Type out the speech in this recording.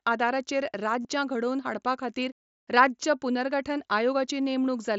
आदाराचेर राज्यां घडोवपा खातीर राज्य पुनर्गठन आयोगाची नेमणूक जाली.